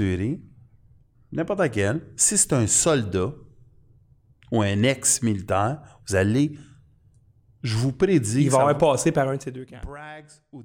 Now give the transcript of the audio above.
tuerie, n'importe laquelle, si c'est un soldat ou un ex-militaire, vous allez je vous prédis. Il va avoir par un de ces deux camps. Braggs ou